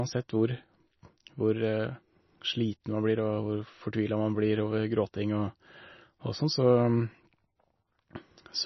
uansett hvor hvor sliten man blir og hvor fortvila man blir over gråting og og sånn, så